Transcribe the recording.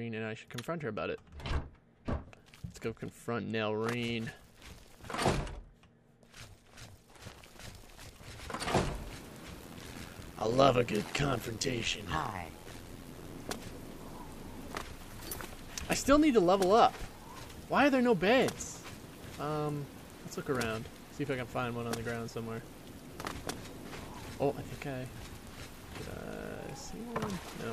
and I should confront her about it. Let's go confront Nelrene. I love a good confrontation. Hi. I still need to level up. Why are there no beds? Um, let's look around. See if I can find one on the ground somewhere. Oh, I think I... Did I see one? No.